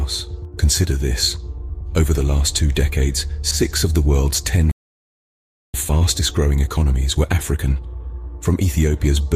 Consider this. Over the last two decades, six of the world's ten fastest growing economies were African. From Ethiopia's